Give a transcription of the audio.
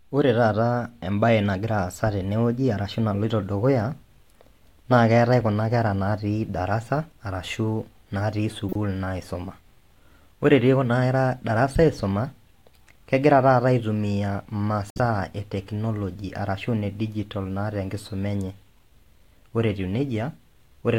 Ore taata embaye nagira aasa tenewueji arashu naloito dukuya naa keetae kuna kera natii darasa arashu natii sukuul naa aisuma ore etiin kuna kera darasa aisuma kegira taata aitumia imasaa e technology arashu ine digital naa tenkisuma enye ore etiu nejia ore